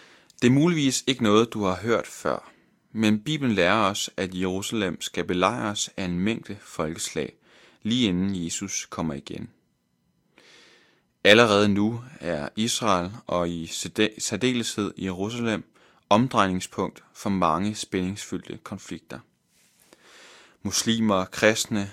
Det er muligvis ikke noget, du har hørt før – men Bibelen lærer os, at Jerusalem skal belejres af en mængde folkeslag, lige inden Jesus kommer igen. Allerede nu er Israel og i særdeleshed Jerusalem omdrejningspunkt for mange spændingsfyldte konflikter. Muslimer, kristne